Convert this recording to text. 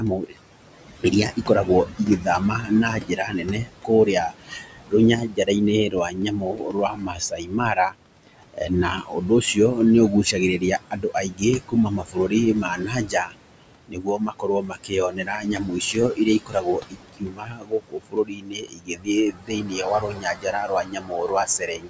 nyamũ iria ikoragwo igĩthama na njĩra nene kũrĩa rũnyanjara-inĩ rwa nyamũ rwa Masaai Mara, na ũndũ ũcio nĩ ũgucagĩrĩria andũ aingĩ kuma mabũrũri ma nanja, nĩgwo makorwo makĩyonera nyamũ icio iria ikoragwo ikiuma gũkũ bũrũri-inĩ igĩthiĩ thĩiniĩ wa rũnyanjara rwa nyamũ rwa